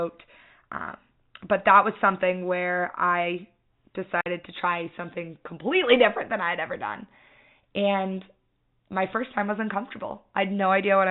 Um, but that was something where I decided to try something completely different than I had ever done. And my first time was uncomfortable. I had no idea what I